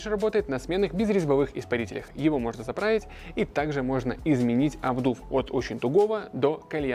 работает на сменных безрезьбовых испарителях. Его можно заправить и также можно изменить обдув от очень тугого до кальянного